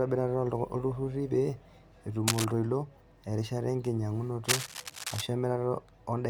enkitobirata oolturruri pee etum oltoilo erishata enkinyang'unoto aashu emirata oondaiki